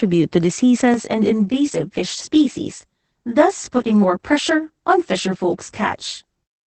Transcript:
to diseases and invasive fish species, thus putting more pressure on fisher folks' catch.